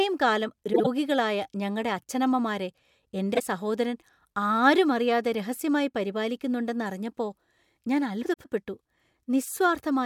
കാലം രോഗികളായ ഞങ്ങടെ അച്ഛനമ്മമാരെ എന്‍റെ സഹോദരൻ ആരും അറിയാതെ രഹസ്യമായി പരിപാലിക്കുന്നുണ്ടെന്ന് അറിഞ്ഞപ്പോ ഞാൻ അത്ഭുതപ്പെട്ടു. നിസ്വാർത്ഥമായ